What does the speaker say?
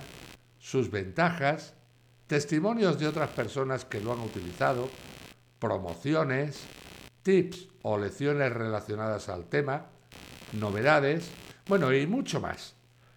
sus ventajas, testimonios de otras personas que lo han utilizado, promociones, tips o lecciones relacionadas al tema, novedades, bueno, y mucho más.